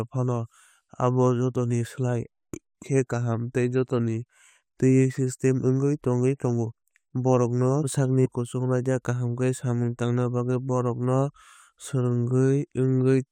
phano abo jotoni slai khe kaham tei jotono tẃiwi system wngwi tongwui tongo. Borokno bwsakni Kuchung raida kaham khe samung tangna bagwi borokno swrwngwui wngwui